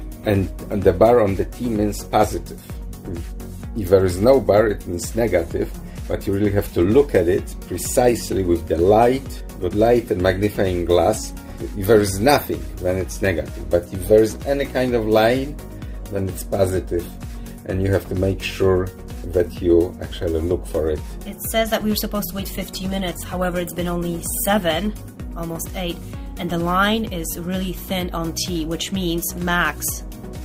And the bar on the T means positive. If there is no bar, it means negative but you really have to look at it precisely with the light, the light and magnifying glass. If There is nothing then it's negative, but if there is any kind of line, then it's positive, and you have to make sure that you actually look for it. It says that we were supposed to wait 15 minutes, however, it's been only seven, almost eight, and the line is really thin on T, which means max